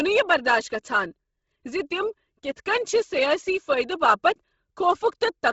یہ برداش گژھان ز تم کتھہٕ کٔنۍ چھ سیٲسی فٲیدٕ باپتھ خوفک تہٕ